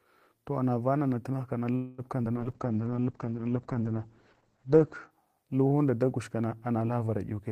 To anavana tunughkarol lubka ndum lubk nduna lubka nduna, lubka nduna. Duk alunda dagushkana anala varadyuke